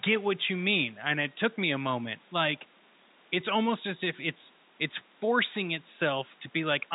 get what you mean and it took me a moment like it's almost as if it's it's forcing itself to be like